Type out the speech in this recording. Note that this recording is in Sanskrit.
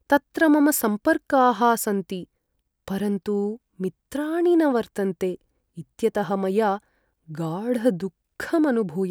तत्र मम सम्पर्काः सन्ति, परन्तु मित्राणि न वर्तन्ते इत्यतः मया गाढदुःखम् अनुभूयते।